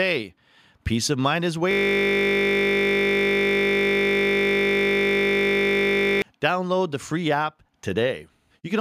today. Peace of mind is waiting Download the free app today. You can